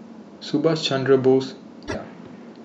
Subhas Chandra Bose Kia